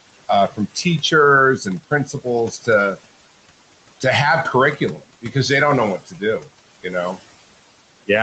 uh, from teachers and principals to to have curriculum because they don't know what to do, you know. Yeah,